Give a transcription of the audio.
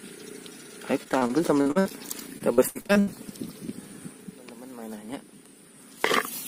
Ayo kita ambil teman-teman Kita bersihkan